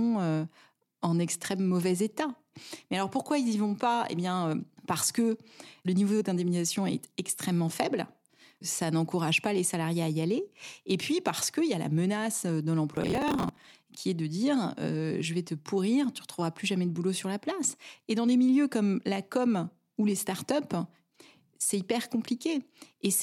sont en extrême mauvais état. Mais alors pourquoi ils n'y vont pas Eh bien, euh, parce que le niveau d'indemnisation est extrêmement faible. Ça n'encourage pas les salariés à y aller. Et puis parce qu'il y a la menace euh, de l'employeur qui est de dire euh, je vais te pourrir, tu ne retrouveras plus jamais de boulot sur la place. Et dans des milieux comme la com ou les startups, c'est hyper compliqué. Et